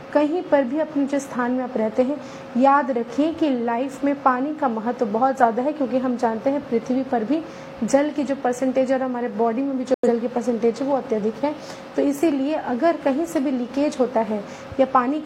कहीं पर भी अपने जिस स्थान में आप रहते हैं याद रखिए कि लाइफ में पानी का महत्व बहुत ज़्यादा है क्योंकि हम जानते हैं पृथ्वी पर भी जल की जो परसेंटेज और हमारे बॉडी में भी जो जल की परसेंटेज है वो अत्यधिक है तो इसीलिए अगर कहीं से भी लीकेज होता है या पानी